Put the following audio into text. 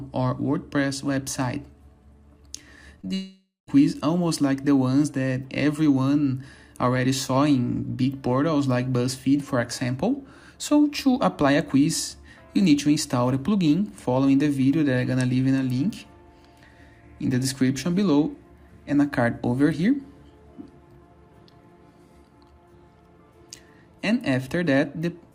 our WordPress website. This quiz almost like the ones that everyone already saw in big portals like BuzzFeed, for example. So, to apply a quiz, you need to install the plugin following the video that I'm gonna leave in a link in the description below and a card over here. and after that the